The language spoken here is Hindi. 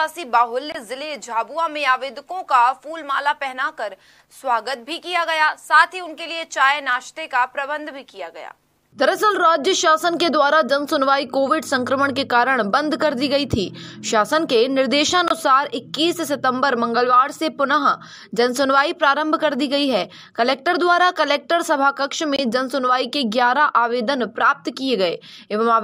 बाहुल्य जिले झाबुआ में आवेदकों का फूल माला पहनाकर स्वागत भी किया गया साथ ही उनके लिए चाय नाश्ते का प्रबंध भी किया गया दरअसल राज्य शासन के द्वारा जन सुनवाई कोविड संक्रमण के कारण बंद कर दी गई थी शासन के निर्देशानुसार 21 सितंबर मंगलवार से पुनः जन सुनवाई प्रारंभ कर दी गई है कलेक्टर द्वारा कलेक्टर सभा कक्ष में जन सुनवाई के 11 आवेदन प्राप्त किए गए एवं